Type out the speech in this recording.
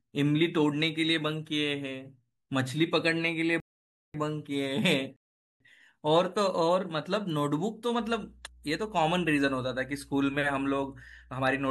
इमली तोड़ने के लिए बंक किए हैं मछली पकड़ने के लिए बंक किए हैं और तो और मतलब नोटबुक तो मतलब ये तो कॉमन रीजन होता था कि स्कूल में हम लोग हमारी